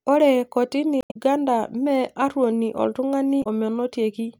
Ore te kotini Uganda mee arruoni oltung'ani omenotieki